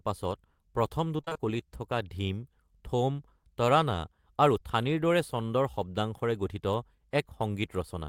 পাছত প্ৰথম দুটা কলিত থকা ধীম, থোম, তৰানা আৰু থানিৰ দৰে ছন্দৰ শব্দাংশৰে গঠিত এক সংগীত ৰচনা।